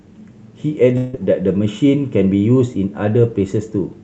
he added that the machine can be used in other places too